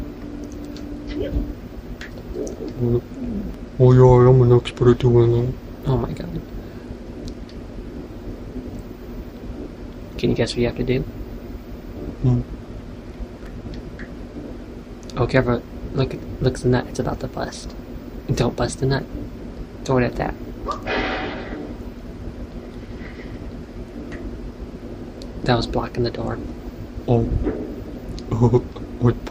Oh yeah, I'm an expert at doing that. Oh my god. Can you guess what you have to do? Hmm. Okay, but look, look the nut. It's about to bust. Don't bust the nut. Throw it at that. That was blocking the door. Oh. what